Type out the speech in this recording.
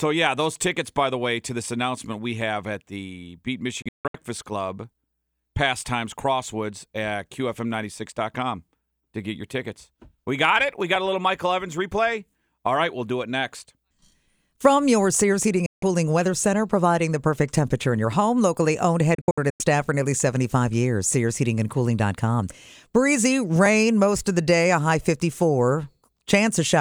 so yeah, those tickets, by the way, to this announcement we have at the Beat Michigan Breakfast Club, Pastimes Crosswoods at QFM96.com to get your tickets. We got it. We got a little Michael Evans replay. All right, we'll do it next. From your Sears Heating Cooling Weather Center, providing the perfect temperature in your home, locally owned, headquartered in staff for nearly 75 years. SearsHeatingandCooling.com. Breezy, rain most of the day, a high 54. Chance of